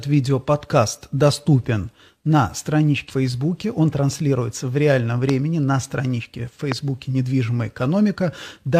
видеоподкаст доступен на страничке Фейсбуке. Он транслируется в реальном времени на страничке в Фейсбуке «Недвижимая экономика».